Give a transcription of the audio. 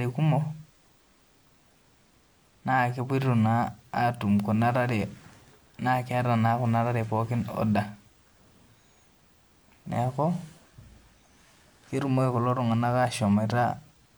kumok na keeta na kuna tare pookin order neaku ketumoki kulo tunganak ashomoito